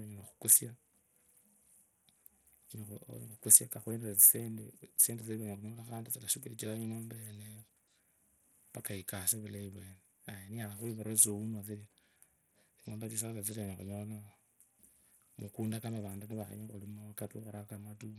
onyala khukusia, onyala khukusia kakhwendire tsisendi, tsisendi tsino, onyala khunya tsilashughulichiraanga ing’ombe yeney mpaka ikase vulayi vwene, ayaa niyakhukhwivuriro tsiunwa tsilia, tsing’ombe tsisatsa, tsino, onyala khunyola vantu nivararakanga matuma